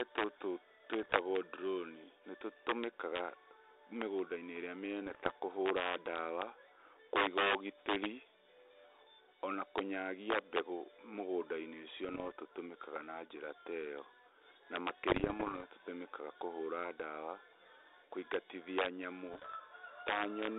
tũtũ twĩtagwo ndurũni nĩtũtũmĩkaga mĩgũnda-inĩ ĩrĩa minene ta kũhũra ndawa, kũiga ũgitĩri ona kũnyagia mbegũ mugũnda-inĩ ucio nĩtũtũmĩkaga na njĩra teyo. Na makĩria mũno nĩtũtũmĩkaga kũhũra ndawa, kũingatithia nyamũ ta nyoni